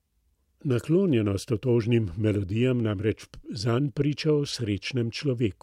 Naklonjenost otožnim melodijam namreč zanj priča o srečnem človeku.